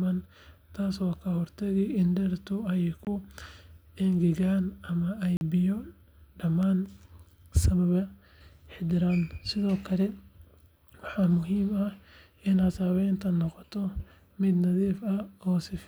taasoo ka hortagta in dhirtu ay ku engegaan ama ay biyo badani saameeyaan xididdada. Sidoo kale, waxaa muhiim ah in haasaweentu noqoto mid nadiif ah oo si